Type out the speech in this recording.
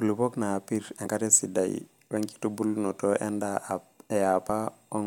Nkulupuok naapir, enkare sidai wenkitubulunoto endaa eapa oo